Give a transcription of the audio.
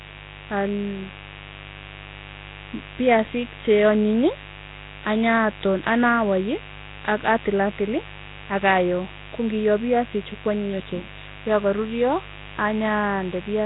aal fiasiik che anyiny anyaton anawaiy, ak atil atil ii, akayoo, ko ngi iyo fiasiik chu kwa nyiny ochei, ko ya karuryo, anyande